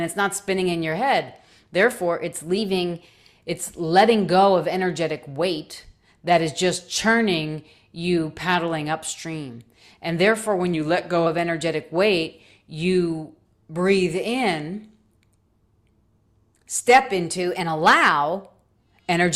it's not spinning in your head. Therefore, it's leaving it's letting go of energetic weight that is just churning you paddling upstream. And therefore, when you let go of energetic weight, you breathe in step into and allow energetic